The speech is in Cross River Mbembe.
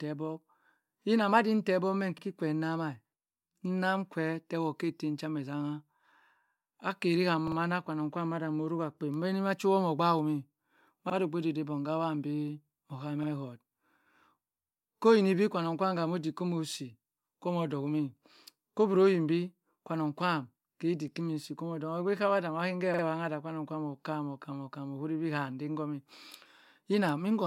ntorbuk yina maddi nterbok meh inki kwe nnama nnam che terword ika hem cha eshangha akhariham omana kwanong kwam amoh roruhakpien mani machor omoh ogbahumieh madode odeh bongh ha wang bhee moh hermenot koyinibi kwanong kwam kam oddik comoh seh comoh dhou meh kobro yinbhe kwanong kwam kiddik kimsi comoh dghohe igbe kawadah bong a yinge ah kwanong kwam omoh kamoh kam okhuri ham ndeh gomi yina mmi hungha